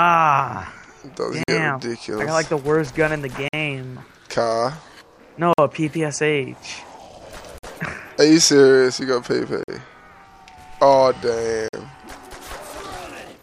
Ah. Does damn. ridiculous. I got like the worst gun in the game. Car. No, a PPSH. Are you serious? You got pay pay. Oh damn.